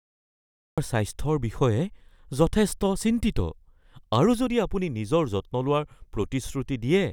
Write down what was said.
স্বাস্থ্যৰ বিষয়ে যথেষ্ট চিন্তিত আৰু যদি আপুনি নিজৰ যত্ন লোৱাৰ প্ৰতিশ্ৰুতি দিয়ে